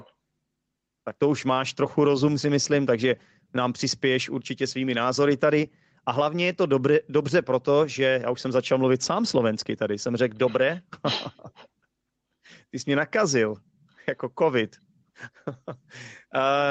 Tak to už máš trochu rozum, si myslím, takže nám přispěješ určitě svými názory tady. A hlavně je to dobře, dobře proto, že já už jsem začal mluvit sám slovensky tady. Jsem řekl dobré. Ty jsi mě nakazil, jako covid. uh,